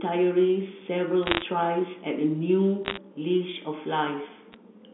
retirees several tries at a new leash of life